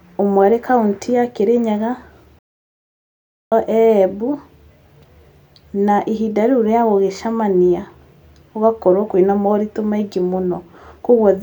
ũmwe arĩ kaũntĩ ya Kirinyaga, ee Embu na ihinda rĩu rĩa gũgĩcemania gũgakorwo kwĩna moritũ maingĩ mũno. Koguo